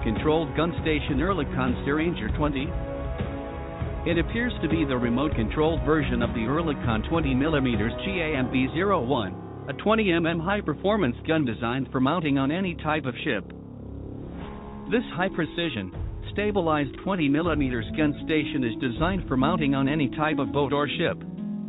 remote-controlled gun station Oerlikon Searanger 20. It appears to be the remote-controlled version of the Oerlikon 20mm GAMB-01, a 20mm high-performance gun designed for mounting on any type of ship. This high-precision, stabilized 20mm gun station is designed for mounting on any type of boat or ship.